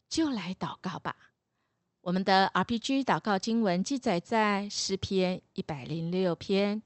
就来祷告吧。我们的 RPG 祷告经文记载在诗篇一百零六篇